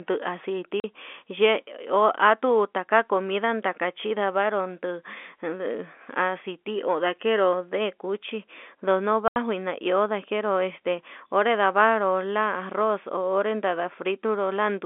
kuu aciti yeku ka kavaru comida, ndakachi ndavaru nuu aciti ondakeru deen cuchi ndono baju na iho nakenru este onré ndavaru la'a arroz onre nada ndito, londan